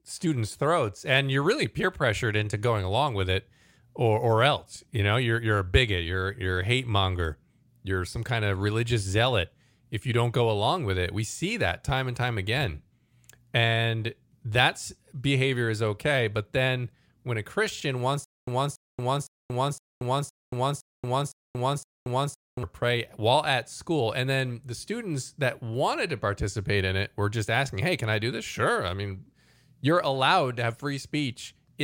students' throats. And you're really peer pressured into going along with it or or else. You know, you're you're a bigot, you're you're a hate monger, you're some kind of religious zealot if you don't go along with it. We see that time and time again. And that's behavior is okay, but then when a Christian wants pray while at school, and then the students that wanted to participate in it were just asking, Hey, can I do this? Sure. I mean, you're allowed to have free speech